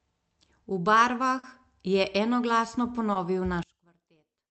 V barvah, je enoglasno ponovil naš kvartet?